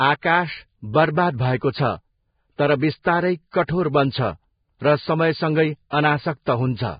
आकाश बरबाद भएको छ तर बिस्तारै कठोर बन्छ र समयसँगै अनासक्त हुन्छ।